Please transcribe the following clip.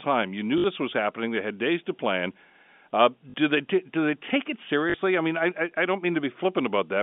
time. You knew this was happening. They had days to plan. Uh, do they t- do they take it seriously? I mean, I, I, I don't mean to be flippant about that,